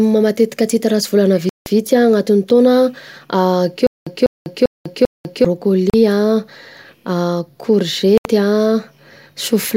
matetika tsy hita raha tsy volana vitsivitsy anatin'ny taona an, akeo Brokoly an, Korgety an, choufleur